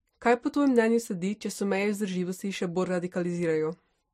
Kaj po tvojem mnenju sledi, če se meje vzdržljivosti še bolj radikalizirajo?